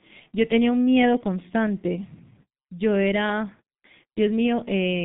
Yo tenía un miedo constante. Yo era, Dios mío, eh,